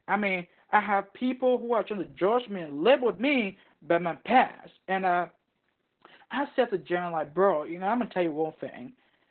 I mean, I have people who are trying to judge me and label me by my past. And uh, I said to John, like, bro, you know, I'm gonna tell you one thing.